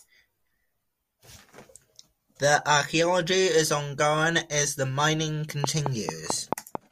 The archaeology is ongoing as the mining continues.